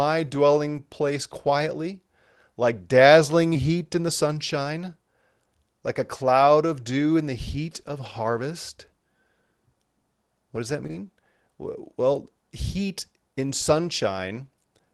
my dwelling place quietly, like dazzling heat in the sunshine, like a cloud of dew in the heat of harvest. What does that mean? Well, heat in sunshine,